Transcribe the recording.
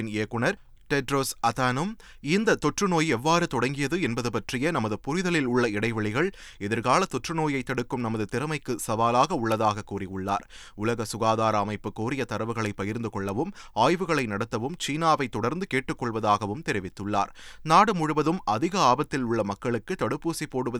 இயக்குநர் டெட்ரோஸ் அதானும் இந்த தொற்றுநோய் எவ்வாறு தொடங்கியது என்பது பற்றிய நமது புரிதலில் உள்ள இடைவெளிகள் எதிர்கால தொற்றுநோயை தடுக்கும் நமது திறமைக்கு சவாலாக உள்ளதாக கூறியுள்ளார் உலக சுகாதார அமைப்பு கோரிய தரவுகளை பகிர்ந்து கொள்ளவும் ஆய்வுகளை நடத்தவும் சீனாவை தொடர்ந்து கேட்டுக்கொள்வதாகவும் தெரிவித்துள்ளார் நாடு முழுவதும் அதிக ஆபத்தில் உள்ள மக்களுக்கு தடுப்பூசி போடுவதில்